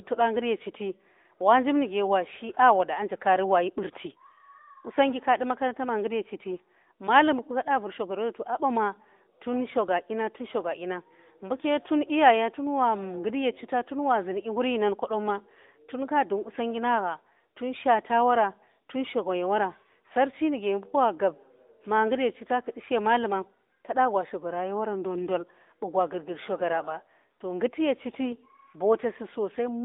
toda ngut ye chiti wa njib nu ge waa shi aa wada aa nje kaari wa yi burti qusonnggi ka du makaranta ma ngut ye chiti, malumku kada vur shogar yoza to a bama tun shoga dyi na tun shoga dyi na, mbu ke tun iyayen tunwa ngut ye chita tun wa zun dyi ngut yi nan kodomma rtun ka dung qusonnggi na gha, tun shata waa ra tun shoga ye wora, sarchi nuge mbu wa gab ma ngut ye chita kudu she maluma kada gwa shogara ye wor ndon ndol, bu gwa gurgur shogara ba to nguti ye chiti.